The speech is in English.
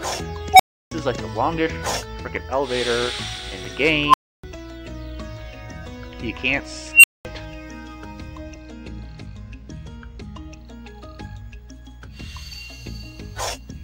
because is like the longest freaking elevator in the game. You can't skip it.